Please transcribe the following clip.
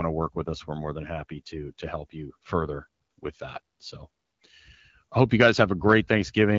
to work with us, we're more than happy to to help you further with that. So I hope you guys have a great Thanksgiving.